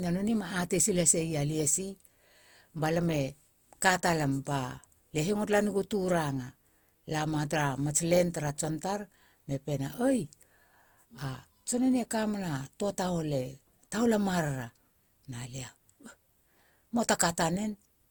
na nonei ma atei sil hasei alie si. Ba lam e ka talam, ba lia e hengo tala naiegu töa ranga e lama tara mats len tara tson tar me pena. Oi, a tson eni e ka meiena a töa tahole, tahol a marara na lia puh moata ka tanen